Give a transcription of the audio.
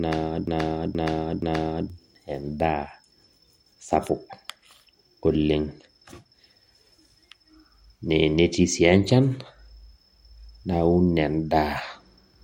endaa sapuk oleng nenetii sii enchan naun endaa